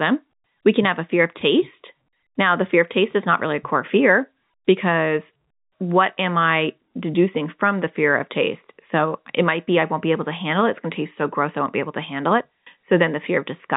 them. We can have a fear of taste. Now, the fear of taste is not really a core fear because what am I deducing from the fear of taste? So it might be I won't be able to handle it. It's going to taste so gross, I won't be able to handle it. So then the fear of